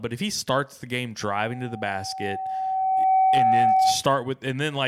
but if he starts the game driving to the basket, and then start with, and then like